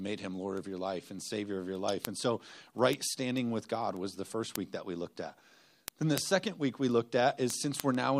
made him Lord of your life and Savior of your life. And so, right standing with God was the first week that we looked at. Then, the second week we looked at is since we're now